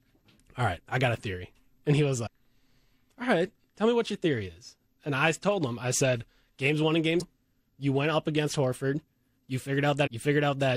All right, I got a theory. And he was like, All right, tell me what your theory is. And I told him, I said, Games one and games you went up against Horford. You figured out that You figured out that